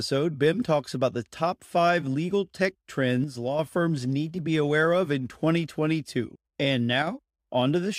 episode, Bim talks about the top five legal tech trends law firms need to be aware of in 2022. And now, on to the